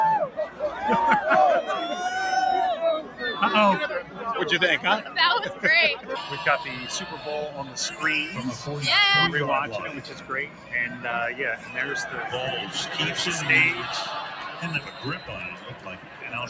Uh oh. What'd you think, huh? That was great. We've got the Super Bowl on the screen. Yeah. We're rewatching it, which is great. And uh, yeah, and there's the Bulls keeps the stage. Didn't have a grip on it. looked like an The